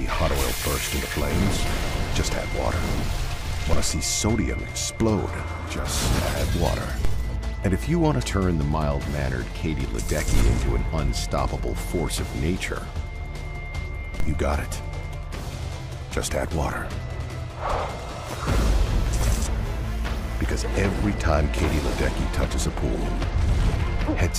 hot oil burst into flames? Just add water. Want to see sodium explode? Just add water. And if you want to turn the mild-mannered Katie Ledecky into an unstoppable force of nature, you got it. Just add water. Because every time Katie Ledecky touches a pool, heads